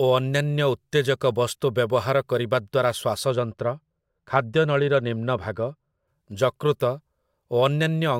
ଓ ଅନ୍ୟାନ୍ୟ ଉତ୍ତେଜକ ବସ୍ତୁ ବ୍ୟବହାର କରିବା ଦ୍ଵାରା ଶ୍ଵାସଯନ୍ତ୍ର, ଖାଦ୍ୟନଳୀର ନିମ୍ନଭାଗ, ଯକୃତ ଓ ଅନ୍ୟାନ୍ୟ